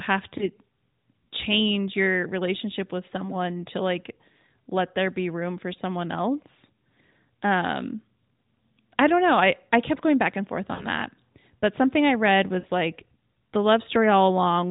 have to change your relationship with someone to like let there be room for someone else um i don't know i i kept going back and forth on that but something i read was like the love story all along